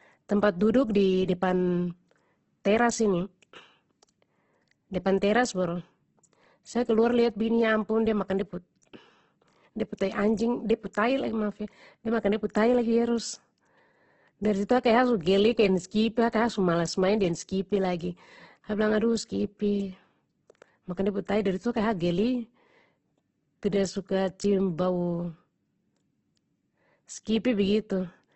tempat duduk di depan teras ini, depan teras baru, sa keluar lihat begini baru ya ampun de makan de pu de pu tai anjing, de pu tai lagi maaf eh de makan de pu tai lagi yerus, dari situ itu ha kaya ha su geli deng skipi ha kaya ha su malas main deng skipi lagi ha kaya ha su malas main deng skipi, ha bilang aduh skipi, makan de pu tai dari situ kaya ha geli, tidak suka cium bau skipi begitu,